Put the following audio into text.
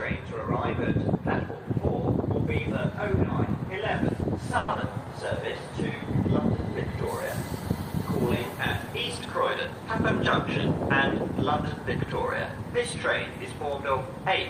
arrive at platform 4 will be the 0911 Southern service to London Victoria, calling at East Croydon, Clapham Junction and London Victoria. This train is formed of